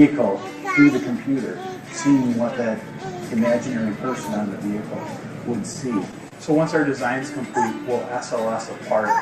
vehicle through the computer, seeing what that imaginary person on the vehicle would see. So once our design's complete, we'll SLS a part